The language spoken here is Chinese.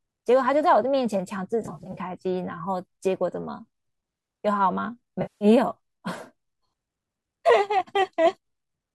结果他就在我的面前强制重新开机，然后结果怎么有好吗？没有，